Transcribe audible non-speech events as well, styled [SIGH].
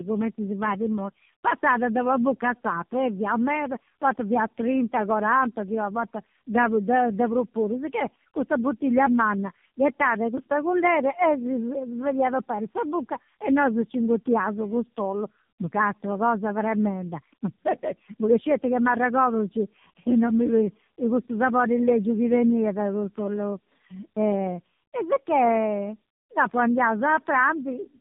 cumenti si fait imui, passat de una buca a sa s'atera, e fiaus meda, [UNINTELLIGIBLE] fiant trinta coranta e a bortas de de prus puru. Sicchè custa butillia manna, ghetat a custa cullera e [HESITATION] si fadiat aberri sa buca e nosu nci ingutiaus. [UNINTELLIGIBLE] Castia, una cosa tremenda, [LAUGHS] sceti chi m'arregordu nci, non mi parriat, custu sabori legiu chi teniat custu ollu. E sicchè dopu andiaus a prandi,